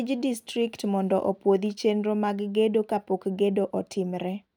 distrikt mondo opuodhi chenro mag gedo kapok gedo otimre.